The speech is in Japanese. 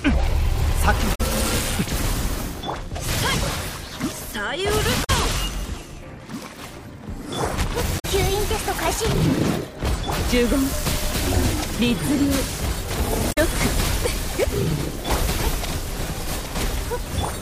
うん、さっきさゆるぞ吸引テスト開始十言立流チョック